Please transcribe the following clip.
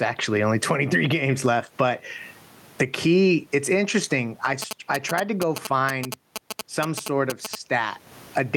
actually only 23 games left. But the key, it's interesting. I I tried to go find some sort of stat, a